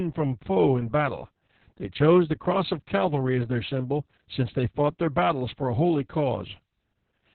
from foe in battle. They chose the cross of cavalry as their symbol, since they fought their battles for a holy cause.